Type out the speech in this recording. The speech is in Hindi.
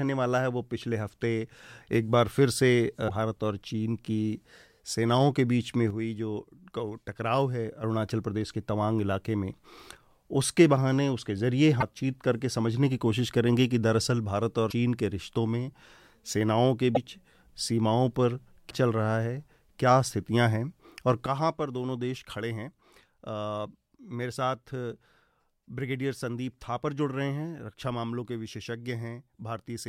रहने वाला है वो पिछले हफ्ते एक बार फिर से भारत और चीन की सेनाओं के बीच में हुई जो टकराव है अरुणाचल प्रदेश के तवांग इलाके में उसके बहाने उसके ज़रिए बातचीत करके समझने की कोशिश करेंगे कि दरअसल भारत और चीन के रिश्तों में सेनाओं के बीच सीमाओं पर चल रहा है क्या स्थितियां हैं और कहाँ पर दोनों देश खड़े हैं आ, मेरे साथ ब्रिगेडियर संदीप थापर जुड़ रहे हैं रक्षा मामलों के विशेषज्ञ हैं भारतीय